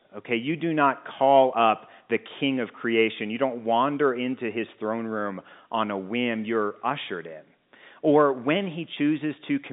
Okay, you do not call up the king of creation. You don't wander into his throne room on a whim. You're ushered in. Or when he chooses to